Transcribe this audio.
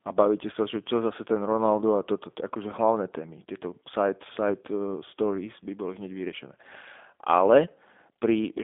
A bavíte sa, že čo zase ten Ronaldo a toto, to, akože hlavné témy, tieto side, side uh, stories by boli hneď vyriešené. Ale pri